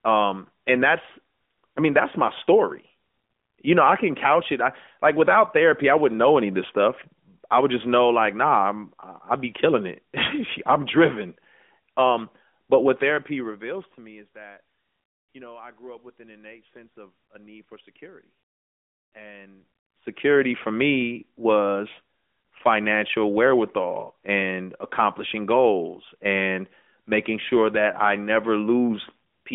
Um and that's I mean that's my story. You know, I can couch it I like without therapy I wouldn't know any of this stuff, I would just know like, nah, I'm I be killing it. I'm driven. Um, but what therapy reveals to me is that, you know, I grew up with an innate sense of a need for security. And security for me was financial wherewithal and accomplishing goals and making sure that I never lose